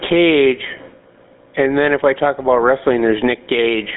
Cage and then if I talk about wrestling, there's Nick Gage.